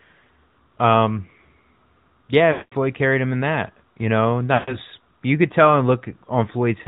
um, yeah, I Floyd carried him in that, you know, not as you could tell and look on Floyd's